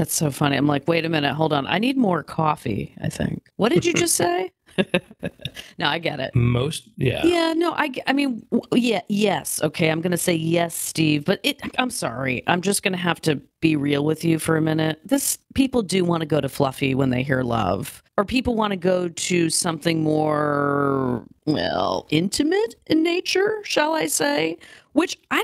That's so funny. I'm like, wait a minute, hold on. I need more coffee, I think. What did you just say? no, I get it. Most, yeah, yeah. No, I, I mean, yeah, yes. Okay, I'm gonna say yes, Steve. But it, I'm sorry, I'm just gonna have to be real with you for a minute? This people do want to go to fluffy when they hear love, or people want to go to something more well intimate in nature, shall I say? Which I